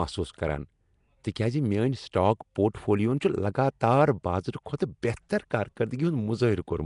محسوس کران تکیاز میٲنۍ سٹاک پورٹ فولیوہن چھ لگاتار بازرٕ کھوتہٕ بہتر کارکردگی ہُند مظٲہرٕ کۄرمت۔